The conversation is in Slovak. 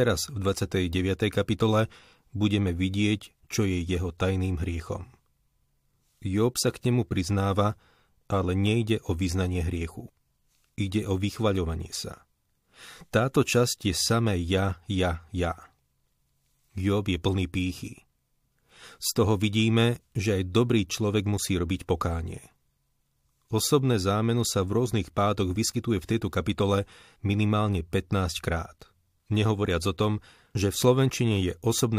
Teraz v 29. kapitole budeme vidieť, čo je jeho tajným hriechom. Job sa k nemu priznáva, ale nejde o vyznanie hriechu. Ide o vychvaľovanie sa. Táto časť je samé ja, ja, ja. Job je plný pýchy. Z toho vidíme, že aj dobrý človek musí robiť pokánie. Osobné zámeno sa v rôznych pádoch vyskytuje v tejto kapitole minimálne 15 krát. Nehovoriac o tom, že v Slovenčine je osobné